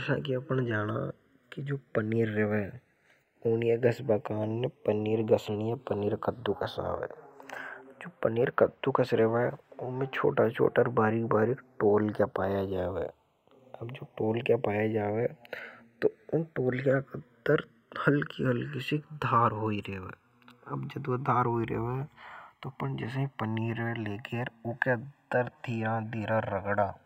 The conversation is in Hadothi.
कि आपने जाना कि जो पनीर रेवे उन्हें गस्बा कान ने पनीर गसनी है पनीर कद्दू कसना है। जो पनीर कद्दू कस रेवे है उमे छोटा छोटा और बारी बारी टोलिया पाया जाए है। है अब जो पालकियां पाए जाओ तो उन टॉप न्यूड अगर थलक हिल्की से धार हो यह है अब जब वह दार हुई रहा है। तो अपने जैसे पनीर लेकर धीरे रगडा